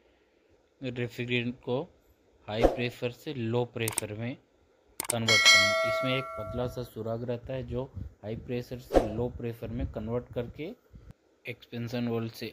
refrigerant को high pressure से low pressure में कन्वर्ट करना इसमें एक पतला सा सुराग रहता है जो हाई प्रेशर से लो प्रेशर में कन्वर्ट करके एक्सपेंसन वॉल से